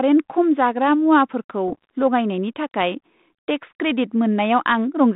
current खम जाग्रा मुवाफोरखौ लगायनायनि थाखाय टेक्स क्रेडिट मोन्नायाव आं